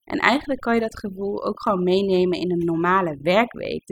En eigenlijk kan je dat gevoel ook gewoon meenemen in een normale werkweek. Dus